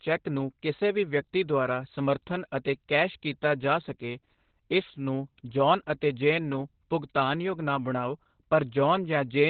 check ਨੂੰ ਕਿਸੇ ਵੀ ਵਿਅਕਤੀ ਦੁਆਰਾ ਸਮਰਥਨ ਅਤੇ ਕੈਸ਼ ਕੀਤਾ ਜਾ ਸਕੇ, ਇਸ ਨੂੰ 'ਜੌਨ ਅਤੇ ਜੇਨ' ਨੂੰ ਭੁਗਤਾਨਯੋਗ ਨਾ ਬਣਾਓ, ਪਰ 'ਜੌਨ ਜਾਂ ਜੇਨ'